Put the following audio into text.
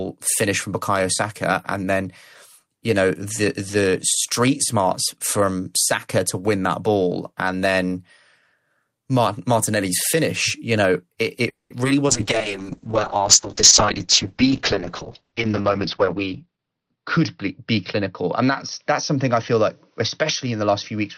finish from Bukayo Saka, and then you know the the street smarts from Saka to win that ball, and then Mart- Martinelli's finish. You know, it, it really was a game where Arsenal decided to be clinical in the moments where we could be, be, clinical and that's that's something i feel like especially in the last few weeks